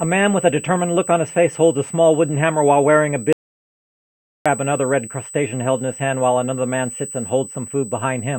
A man with a determined look on his face holds a small wooden hammer while wearing a bib crab another red crustacean held in his hand while another man sits and holds some food behind him